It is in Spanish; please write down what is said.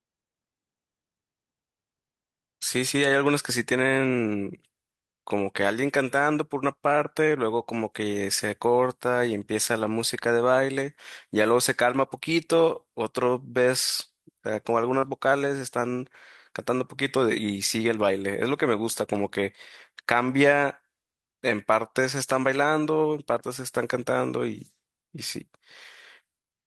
Sí, sí, hay algunas que sí tienen como que alguien cantando por una parte, luego como que se corta y empieza la música de baile, ya luego se calma poquito, otro vez eh, con algunas vocales están cantando poquito de- y sigue el baile. Es lo que me gusta, como que cambia, en partes están bailando, en partes están cantando y, y sí.